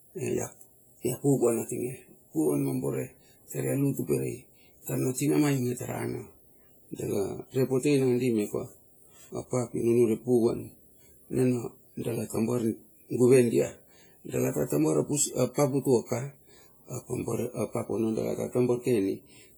ai ia puvan atinge. Ia puvan ma bore tar ia lu tuperei, tar na tinama ionge taur ana dala repotei nangadi mepa pap inunure puvan na dala tambar guve dia. Dala ta tambal a pap utuama ap a bore ono dala ta tambar keni.